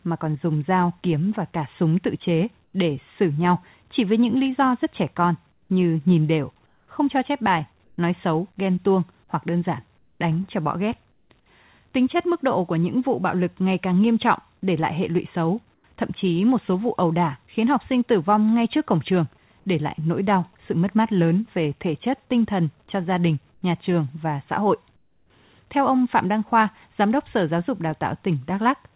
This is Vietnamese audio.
mà còn dùng dao, kiếm và cả súng tự chế để xử nhau chỉ với những lý do rất trẻ con như nhìn đều, không cho chép bài, nói xấu, ghen tuông hoặc đơn giản đánh cho bỏ ghét. Tính chất mức độ của những vụ bạo lực ngày càng nghiêm trọng để lại hệ lụy xấu, thậm chí một số vụ ẩu đả khiến học sinh tử vong ngay trước cổng trường, để lại nỗi đau, sự mất mát lớn về thể chất, tinh thần cho gia đình, nhà trường và xã hội theo ông Phạm Đăng Khoa, Giám đốc Sở Giáo dục Đào tạo tỉnh Đắk Lắk.